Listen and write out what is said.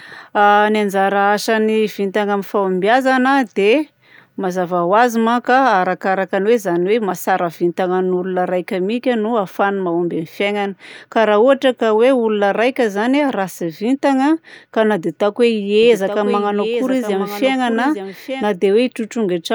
Ny anjara asan'ny vintagna amin'ny fahombiazagna dia mazava ho azy manka arakaraka ny hoe zany hoe mahatsara vintagna ny ologna raika mika no ahafahany mahomby amin'ny fiaignana. Ka raha ohatra ka hoe ologna raika zany ratsy vintagna ka na dia ataoko hoe hiezaka magnano akory izy amin'ny fiaignana, na hoe hitrotrongy